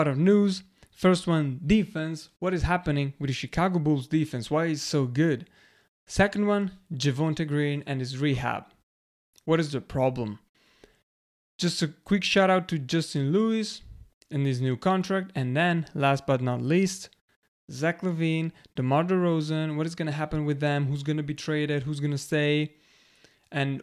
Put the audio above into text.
of news. First one defense. What is happening with the Chicago Bulls defense? Why is so good? Second one, Javonte Green and his rehab. What is the problem? Just a quick shout out to Justin Lewis and his new contract. And then, last but not least, Zach LaVine, DeMar DeRozan. What is going to happen with them? Who's going to be traded? Who's going to stay? and